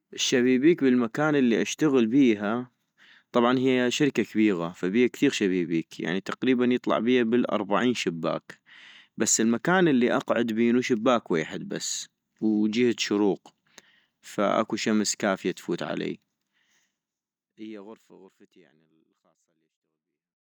الشبيبيك بالمكان الي اشتغل بيها ؟ طبعا هي شركة كبيغة فبيها كثيغ شبيبيك يعني تقريبا يطلع بيها بالاربعين شباك ، بس المكان الي اقعد بينو شباك ويحد بس ، وجهة شروق فاكو شمس كافية تفوت علي هي غرفة غرفتي يعني الخاصة الي اشتغل بيها